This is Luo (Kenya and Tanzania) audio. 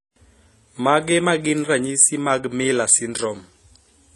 Mage magin ranyisi mag Miller syndrome